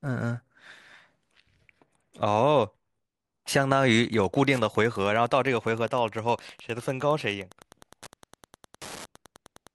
嗯嗯，哦，相当于有固定的回合，然后到这个回合到了之后，谁的分高谁赢。